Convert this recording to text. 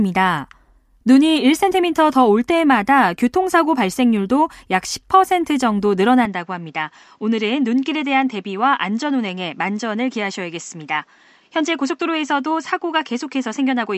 눈이 1cm 더 올 때마다 교통사고 발생률도 약 10% 정도 늘어난다고 합니다. 오늘은 눈길에 대한 대비와 안전운행에 만전을 기하셔야겠습니다. 현재 고속도로에서도 사고가 계속해서 생겨나고